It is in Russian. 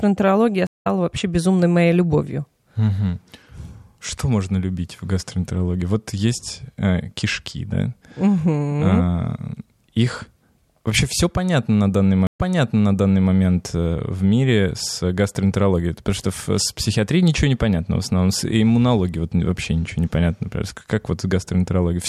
гастроэнтерология стала вообще безумной моей любовью. Что можно любить в гастроэнтерологии? Вот есть э, кишки, да? Угу. А, их Вообще все понятно на данный момент э, в мире с гастроэнтерологией, потому что с психиатрией ничего не понятно в основном, с иммунологией вот вообще ничего не понятно, например, как вот с гастроэнтерологией.